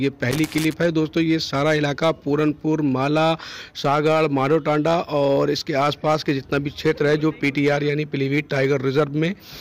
ये पहली क्लिप है दोस्तों ये सारा इलाका पूरनपुर माला सागर मारो टांडा और इसके आसपास के जितना भी क्षेत्र है जो पीटीआर यानी पीलीभीत टाइगर रिजर्व में